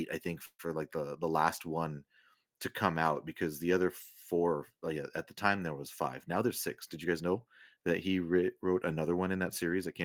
I think, for like the the last one to come out because the other four like oh, at the time there was five. Now there's six. Did you guys know that he re- wrote another one in that series that came